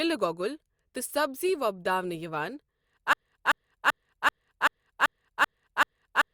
تِلہٕ گۄگُل تہٕ سبزی وۄپداونہٕ یِوان،